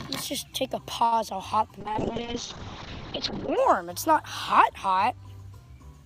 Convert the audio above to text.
Let's just take a pause how hot the magnet is. It's warm. It's not hot hot.